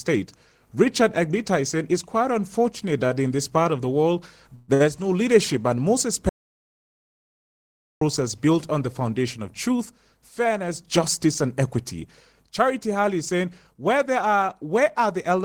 state. Richard Agbita said, It's quite unfortunate that in this part of the world, there's no leadership, and most especially process built on the foundation of truth, fairness, justice, and equity. Charity Halley is saying, where there are where are the elders